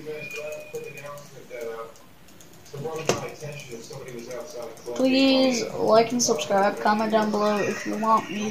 please like and subscribe. Comment down below if you want me